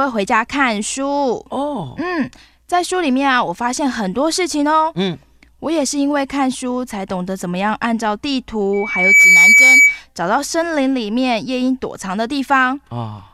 会回家看书。哦，嗯，在书里面啊，我发现很多事情哦。嗯，我也是因为看书才懂得怎么样按照地图还有指南针找到森林里面夜莺躲藏的地方。啊，